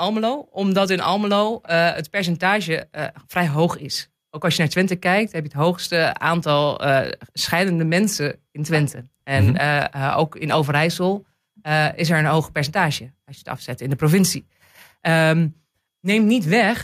Almelo, omdat in Almelo eh, het percentage vrij hoog is. Ook als je naar Twente kijkt, heb je het hoogste aantal scheidende mensen in Twente. En mhm. eh, eh, ook in Overijssel eh, is er een hoog percentage als je het afzet in de provincie. Um, ehm, neemt niet weg